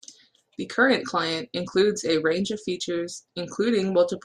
The current client includes a range of features, including multiple